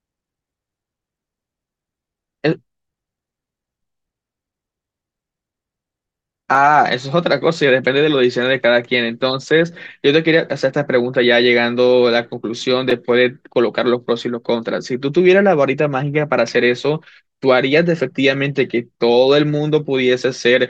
Ah, eso es otra cosa y depende de los diseños de cada quien. Entonces, yo te quería hacer esta pregunta ya llegando a la conclusión después de colocar los pros y los contras. Si tú tuvieras la varita mágica para hacer eso, ¿tú harías efectivamente que todo el mundo pudiese ser